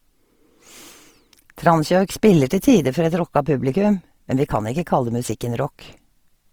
Transjoik spiller til tider for et rocka publikum, men vi kan ikke kalle musikken rock.